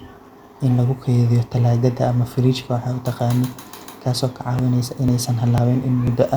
ini lugu keydiyo talagada ama fridge[cs[waxad utaqanid taaso ka caawineysa in muda